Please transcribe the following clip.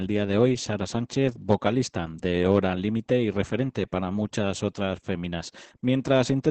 el día de hoy, Sara Sánchez, vocalista de Hora Límite y referente para muchas otras féminas. Mientras intento